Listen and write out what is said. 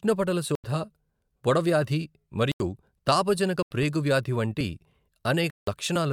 కృష్ణపటలశోథ, పొడవ్యాధి మరియు తాపజనక ప్రేగు వ్యాధి వంటి అనేక లక్షణాలతో